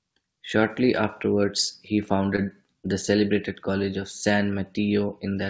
Shortly afterwards he founded the celebrated college of San Mateo in that